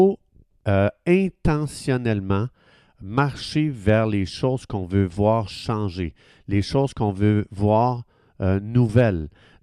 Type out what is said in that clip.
euh, intentionnellement marcher vers les choses qu'on veut voir changer, les choses qu'on veut voir euh, nouvelles.